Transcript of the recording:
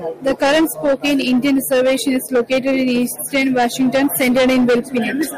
The current Spokane Indian Reservation is located in eastern Washington, centered in Wellpinit.